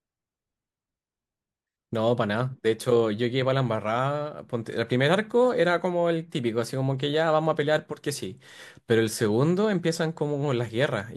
no, para nada. De hecho, yo llegué para la embarrada. ponte- el primer arco era como el típico, así como que ya vamos a pelear porque sí. Pero el segundo empiezan como con las guerras